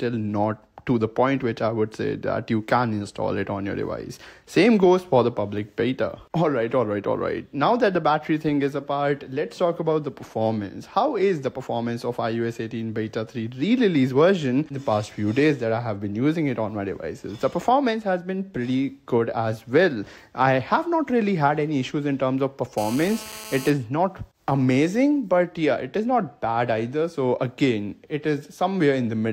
still not to the point which I would say that you can install it on your device. Same goes for the public beta. All right, all right, all right. Now that the battery thing is apart, let's talk about the performance. How is the performance of iOS 18 beta 3 re-release version the past few days that I have been using it on my devices? The performance has been pretty good as well. I have not really had any issues in terms of performance. It is not amazing but yeah it is not bad either so again it is somewhere in the middle